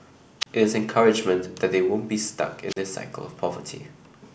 is the encouragement that they won't be stuck in this cycle of poverty